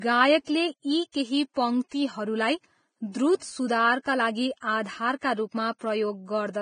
गायकले यी केही पङ्क्तिहरूलाई द्रुत सुधारका लागि आधारका रूपमा प्रयोग